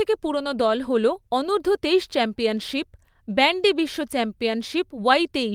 থেকে পুরনো দল হল অনূর্ধ্ব তেইশ চ্যাম্পিয়নশিপ, ব্যান্ডি বিশ্ব চ্যাম্পিয়নশিপ ওয়াই তেইশ।